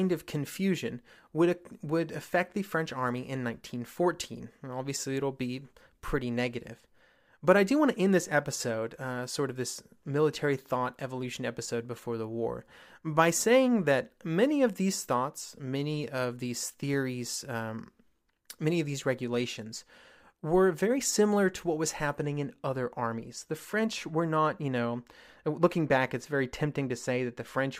of confusion would would affect the French army in 1914. obviously, it'll be pretty negative. But I do want to end this episode, uh, sort of this military thought evolution episode before the war, by saying that many of these thoughts, many of these theories, um, many of these regulations were very similar to what was happening in other armies. The French were not, you know, looking back, it's very tempting to say that the French